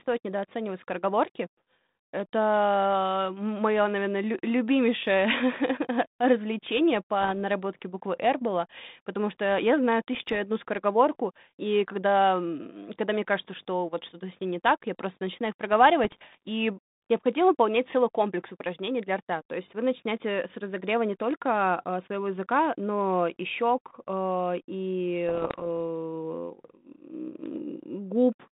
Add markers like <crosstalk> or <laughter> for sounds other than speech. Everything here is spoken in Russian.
стоит недооценивать скороговорки. Это мое, наверное, лю- любимейшее <laughs> развлечение по наработке буквы «Р» было, потому что я знаю тысячу и одну скороговорку, и когда, когда мне кажется, что вот что-то с ней не так, я просто начинаю их проговаривать, и необходимо выполнять целый комплекс упражнений для рта. То есть вы начинаете с разогрева не только а, своего языка, но э, и щек, э, и губ,